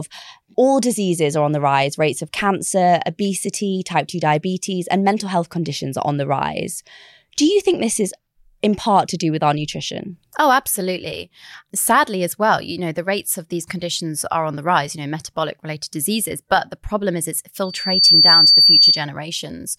all diseases are on the rise. Rates of cancer, obesity, type 2 diabetes, and mental health conditions are on the rise. Do you think this is in part to do with our nutrition? Oh, absolutely. Sadly, as well, you know, the rates of these conditions are on the rise, you know, metabolic related diseases. But the problem is it's filtrating down to the future generations.